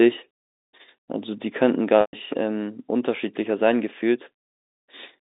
Also die könnten gar nicht ähm, unterschiedlicher sein gefühlt.